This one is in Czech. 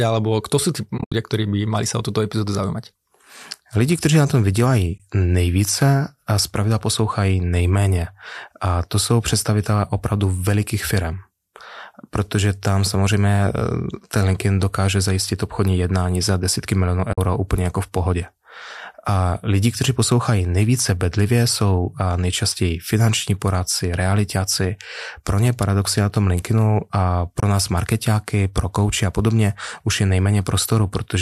alebo kto sú tí ľudia, ktorí by mali sa o túto epizódu zaujímať? Lidi, kteří na tom vydělají nejvíce, zpravidla poslouchají nejméně. A to jsou představitelé opravdu velikých firm protože tam samozřejmě eh, ten LinkedIn dokáže zajistit obchodní jednání za desítky milionů euro úplně jako v pohodě. A lidi, kteří poslouchají nejvíce bedlivě, jsou nejčastěji finanční poradci, realitáci, pro ně paradoxy na tom LinkedInu a pro nás marketáky, pro kouči a podobně už je nejméně prostoru, protože